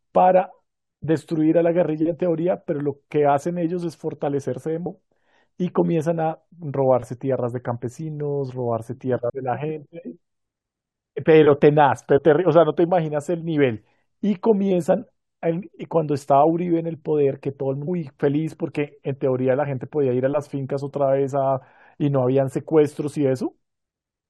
para destruir a la guerrilla en teoría, pero lo que hacen ellos es fortalecerse demasiado y comienzan a robarse tierras de campesinos, robarse tierras de la gente pero tenaz, pero terri- o sea, no te imaginas el nivel. Y comienzan, en- y cuando estaba Uribe en el poder, que todo el mundo uy, feliz, porque en teoría la gente podía ir a las fincas otra vez a, y no habían secuestros y eso,